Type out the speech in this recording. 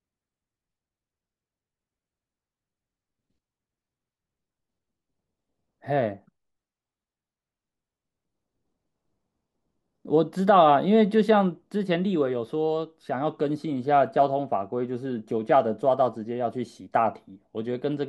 嘿，我知道啊，因为就像之前立委有说想要更新一下交通法规，就是酒驾的抓到直接要去洗大体，我觉得跟这